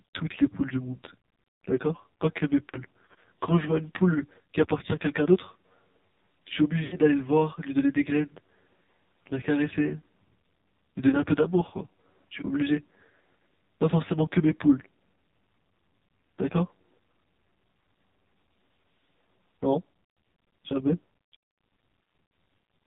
toutes les poules du monde. D'accord? Pas que mes poules. Quand je vois une poule qui appartient à quelqu'un d'autre, je suis obligé d'aller le voir, lui donner des graines, la caresser, lui donner un peu d'amour, quoi. Je suis obligé. Pas forcément que mes poules. D'accord? Non, jamais.